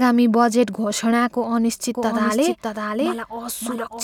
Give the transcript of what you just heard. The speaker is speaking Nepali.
आगामी बजेट घोषणाको अनिश्चितताले मलाई असुरक्षित